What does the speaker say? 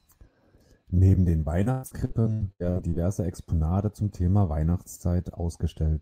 Neben den Weihnachtskrippen werden diverse Exponate zum Thema Weihnachtszeit ausgestellt.